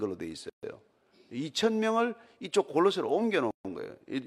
걸로 돼 있어요. 2천 명을 이쪽 골로새로 옮겨 놓은 거예요.